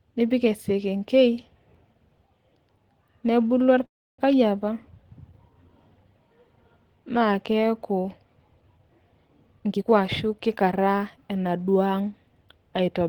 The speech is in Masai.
nipik eselenkei, nebulu orkayiapa. naa keeku nkiku ashu kikaraa enaduoo ang